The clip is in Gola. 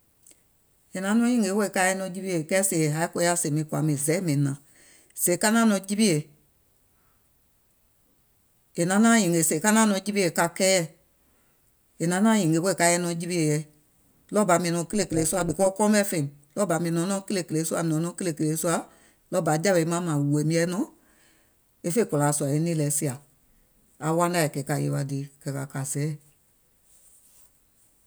È naŋ nɔŋ nyìnge wèè ka yɛi nɔŋ jiwiè, kɛɛ sèè è haì koya sèè mìŋ kɔ̀à mìŋ zɛì mìŋ hnàŋ, sèè ka naàŋ nɔŋ jiwiè, è naŋ naȧŋ nyìngè sèè ka naȧŋ nɔŋ jiwiè ka kɛɛyɛ̀, è naŋ naȧŋ nyìngè wèè ka yɛi nɔŋ jiwiè yɛi, ɗɔɔ bà mìŋ nɔ̀ŋ kìlèkìlè sùȧ because kɔɔ mɛ̀ fèìm, mìŋ nɔ̀ŋ nɔŋ kìlèkìlè kìlèkìlè sùȧ ɗɔɔ bȧ jȧwè maŋ mȧŋ wùòìm yɛi nɔŋ e fè kòlàȧ sùȧ e nìì lɛ sìà aŋ wanȧì, kɛ̀ kȧ yèwà dìì kȧ ka kȧ zɛì r